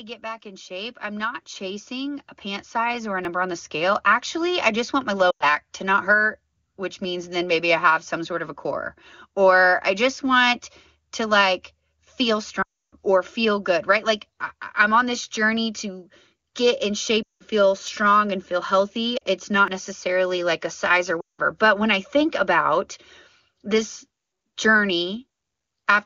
get back in shape, I'm not chasing a pant size or a number on the scale. Actually, I just want my low back to not hurt, which means then maybe I have some sort of a core. Or I just want to like feel strong or feel good, right? Like I- am on this journey to get in shape feel strong and feel healthy. It's not necessarily like a size or whatever. But when I think about this journey after